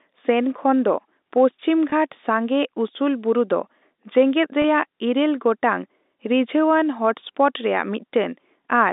ᱥᱮᱱ ᱠᱷᱚᱱ ᱫᱚ ᱯᱚᱪᱷᱤᱢᱜᱷᱟᱴ ᱥᱟᱸᱜᱮ ᱩᱥᱩᱞ ᱵᱩᱨᱩ ᱫᱚ ᱡᱮᱸᱜᱮᱫᱨᱮᱭᱟᱜ ᱮᱨᱟᱹᱞ ᱜᱚᱴᱟᱝ ᱨᱤᱡᱷᱟᱹᱣᱟᱱ ᱦᱚᱴᱥᱯᱚᱴ ᱨᱮᱭᱟᱜ ᱢᱤᱫᱴᱟᱝ ᱟᱨ